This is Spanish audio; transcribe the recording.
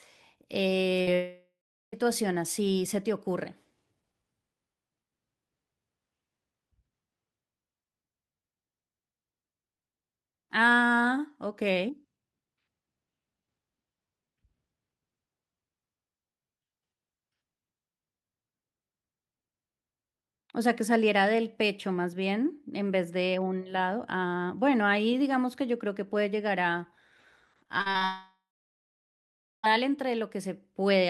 Em, situación así se te ocurre? Ah, ok. O sea, que saliera del pecho más bien, en vez de un lado. Ah, bueno, ahí digamos que yo creo que puede llegar a a entre lo que se puede